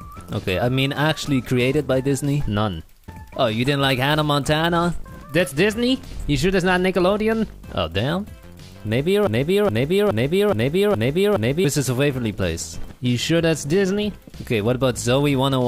Okay, I mean actually created by Disney? None. Oh, you didn't like Hannah Montana? That's Disney? You sure that's not Nickelodeon? Oh, damn. Maybe you're Wizards of Waverly Place? You sure that's Disney? Okay, what about Zoey 101?